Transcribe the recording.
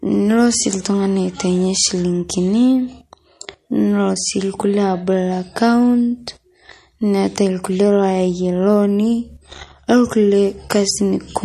nulo si ltungani aitenye silingini nolo si lkule abol akaunt netae lkule ayia looni olkule lkazin